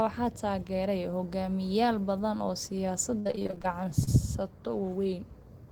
waxaa taageeray hoggaamiyeyaal badan oo siyaasadeed iyo ganacsato waaweyn.